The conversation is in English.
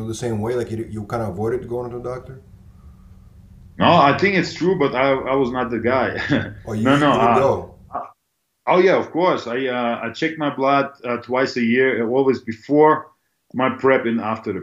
the same way? Like you, you kind of avoided going to a doctor? No, I think it's true, but I, I was not the guy. Well, no, no. Uh, uh, oh yeah, of course. I uh, I check my blood uh, twice a year, uh, always before my prep and after the